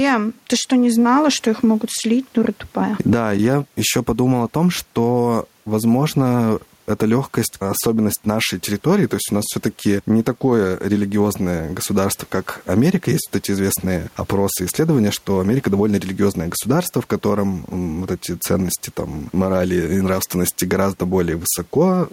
Ты что, не знала, что их могут слить, дура тупая? Да, я еще подумал о том, что, возможно, это легкость, особенность нашей территории. То есть у нас все-таки не такое религиозное государство, как Америка. Есть вот эти известные опросы и исследования, что Америка довольно религиозное государство, в котором вот эти ценности там морали и нравственности гораздо более высоко